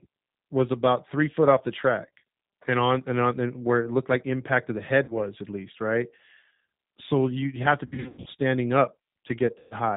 was about three foot off the track and on and on and where it looked like impact of the head was at least, right? So you have to be almost standing up to get that high.